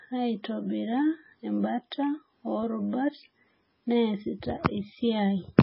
aitobiraembata oorubat neasita esiai